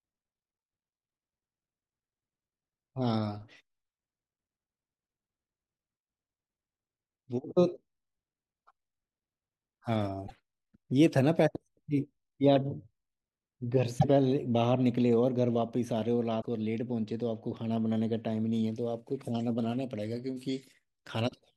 हाँ वो तो हाँ ये था ना पहले कि यार घर से पहले बाहर निकले हो और घर वापस आ रहे हो रात को लेट पहुंचे तो आपको खाना बनाने का टाइम नहीं है तो आपको खाना बनाना पड़ेगा क्योंकि खाना तो